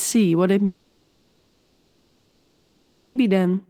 see what it maybe then